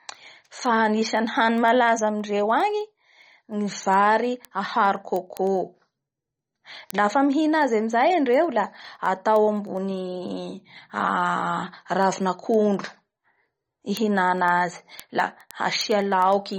fa anisany hany malaza amindreo agny ny vary aharo coco. Lafa mihina azy amizay andreo da atao ambony ravinankondro ihinana azy la asia laoky